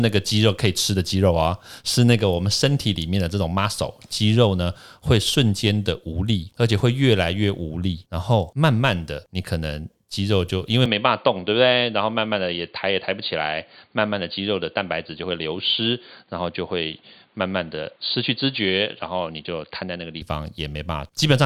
那个肌肉可以吃的肌肉啊，是那个我们身体里面的这种 muscle 肌肉呢，会瞬间的无力。而且会越来越无力，然后慢慢的，你可能肌肉就因为没办法动，对不对？然后慢慢的也抬也抬不起来，慢慢的肌肉的蛋白质就会流失，然后就会慢慢的失去知觉，然后你就瘫在那个地方，也没办法。基本上